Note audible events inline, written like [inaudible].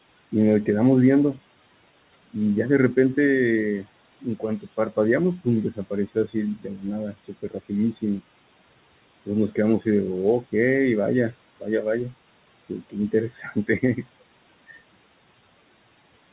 y nos quedamos viendo, y ya de repente, en cuanto parpadeamos, pum, desapareció así de la nada, súper rapidísimo. Pues nos quedamos y digo, ok, vaya, vaya, vaya. Qué, qué interesante. [laughs]